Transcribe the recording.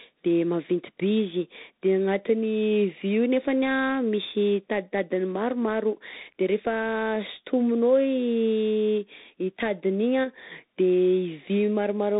de maventy bi izy de ny agnatin'ny vy io nefany anh misy taditadiny maromaro de rehefa sintominao i tadiny igny anh de ibvy maromaro